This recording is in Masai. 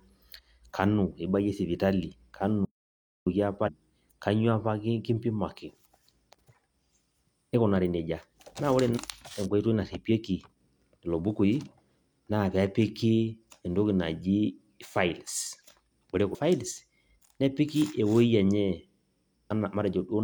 kanu ibayie sipitali, kanu kietuoki , kainyioo apa kipimaki, neikunari nejia . Naa ore enkoitoi naripieki lelo bukui naa peepiki entoki naji files. Ore files nepiki ewueji enye ana matejo duo